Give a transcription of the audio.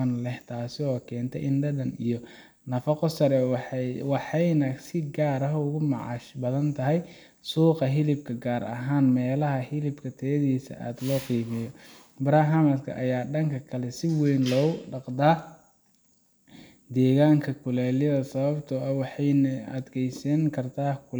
leh taasoo keenta dhadhan iyo nafaqo sare waxayna si gaar ah uga macaash badan tahay suuqa hilibka gaar ahaan meelaha hilibka tayadiisa aad loo qiimeeyo Brahman ayaa dhanka kale si weyn loogu dhaqda deegaanada kulaylaha sababtoo ah waxay u adkeysan kartaa